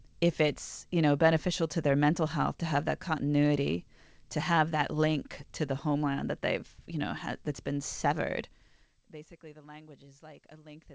if it's you know beneficial to their mental health to have that continuity, to have that link to the homeland that they've you know ha- that's been severed. Basically, the language is like a link that